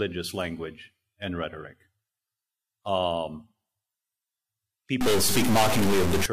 religious language and rhetoric. Um, people speak mockingly of the